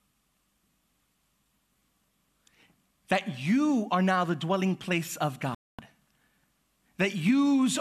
that you are now the dwelling place of God. That yous